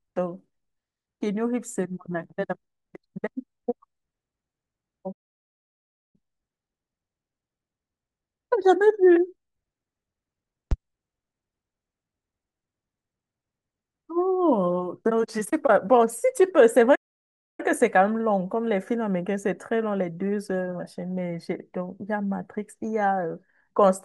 Donc, Keanu Reeves, c'est mon acteur. J'ai Jamais vu. Oh, donc je sais pas. Bon, si tu peux, c'est vrai que c'est quand même long, comme les films américains, c'est très long, les deux heures, machin, mais j'ai- donc il y a Matrix, il y a euh, Constantine,